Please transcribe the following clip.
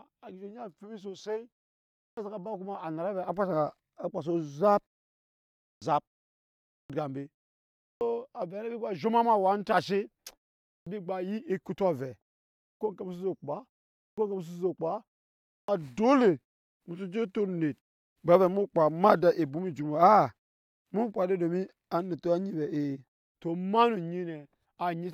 a zhuru a fuk so sai amma sa ka ba kuma a nara vɛɛ afasara a kpaase ozap gya be so avɛ ka vi gba zhoma eme awan onfashe embi gba ya ekota avɛ akwai onke mu so ze kpa akwai nke mu so si zɛ kpaa amma dole emu ko je otep onet ba wai vɛɛ emu kpaa ne ebwoma ejut mu ba aa emu kpaa domin anet nyi vɛɛ ee to ema no onyi nɛ a